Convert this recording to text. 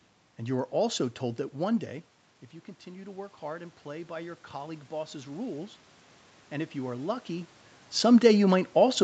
And you are also told that one day, if you continue to work hard and play by your colleague boss's rules, and if you are lucky, someday you might also